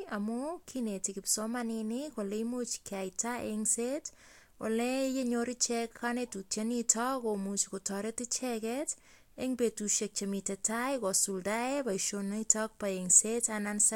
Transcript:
amun kineti kipsomaninik Kole imuche keyaita engset ole inyoru ichek kanetotyet niton komuch kotaret ichek choton en betusiek Chemiten Tai kosulda boishonik niton Nebo engset anan